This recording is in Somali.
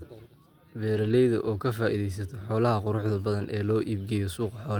Beeralayda oo ka faa�iidaysata xoolaha quruxda badan ee loo iibgeeyo suuqa